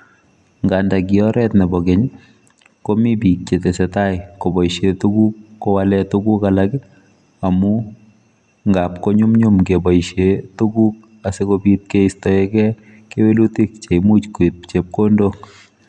ngandakioret nebo keny komi bik chetesetai koboisie tuguk kowale tugukalak amu ngapkonyumnyum keboisie tuguk asikobit keistoe gei kewelutik chimuch koib chepkondok.